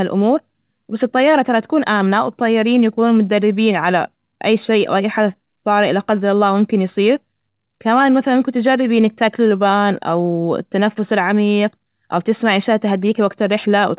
هالأمور، بس الطيارة ترى تكون آمنة، والطيارين يكونون متدربين على أي شيء أو أي حدث طارئ لا قدر الله، ممكن يصير كمان مثلا ممكن تجربي إنك تأكلوا لبان أو التنفس العميق، أو تسمعي أشياء تهديكي وقت الرحلة